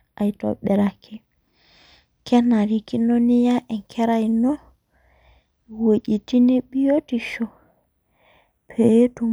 aitobiraki kenarikino niya enkerai ino wuejitin ebiotisho petumokini